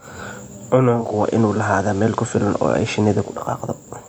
Cuncunku waa inuu lahaadaa meel ku filan oo ay shinnidu ku dhaqaaqdo.